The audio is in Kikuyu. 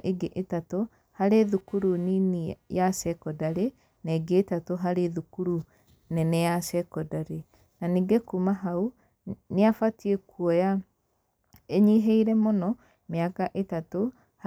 ĩngĩ ĩtatũ, harĩ thukuru nini ya cekondarĩ, na ĩngĩ ĩtatũ harĩ thukuru nene ya cekondarĩ. Na ningĩ kuuma hau, nĩ abatiĩ kuoya ĩnyihĩire mũno, mĩaka ĩtatũ,